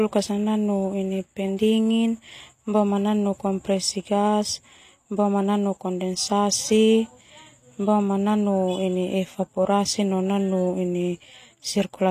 Kulkas nanu pendingin, boma nanu kompresi gas, boma nanu kondensasi, boma nanu in evaporasi, ini sirkulasi